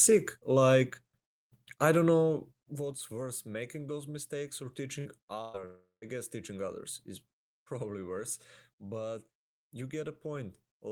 sick like i don't know what's worse making those mistakes or teaching others guess teaching others is probably worse but you get a point